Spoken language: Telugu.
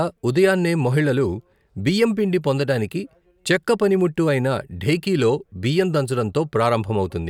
ఉదయాన్నే మహిళలు, బియ్యం పిండి పొందడానికి చెక్క పనిముట్టు అయిన ఢేకీలో బియ్యం దంచడంతో ప్రారంభమవుతుంది.